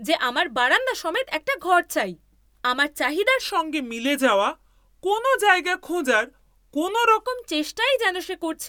যে আমার বারান্দা সমেত একটা ঘর চাই। আমার চাহিদার সঙ্গে মিলে যাওয়া কোনও জায়গা খোঁজার কোনওরকম চেষ্টাই যেন সে করছিল